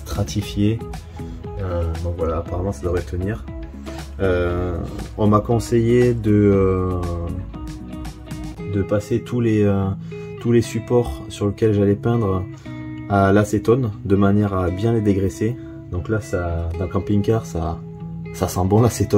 stratifié euh, donc voilà apparemment ça devrait tenir on m'a conseillé de de passer tous les tous les supports sur lesquels j'allais peindre à l'acétone de manière à bien les dégraisser donc là ça le camping-car ça ça sent bon l'acétone